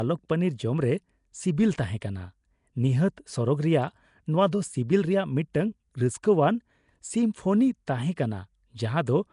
ᱯᱟᱞᱟᱠ ᱯᱚᱱᱤᱨ ᱡᱚᱢᱨᱮ ᱥᱤᱵᱤᱞ ᱛᱟᱦᱮᱸ ᱠᱟᱱᱟ ᱱᱤᱦᱟᱹᱛ ᱥᱚᱨᱚᱜ ᱨᱮᱭᱟᱜ , ᱱᱚᱶᱟ ᱫᱚ ᱥᱤᱵᱤᱞ ᱨᱮᱭᱟᱜ ᱢᱤᱫᱴᱟᱝ ᱨᱟᱹᱥᱠᱟᱹᱣᱟᱱ ᱥᱤᱢᱯᱷᱚᱱᱤ ᱛᱟᱦᱮᱸ ᱠᱟᱱᱟ ᱡᱟᱦᱟᱸᱫᱚ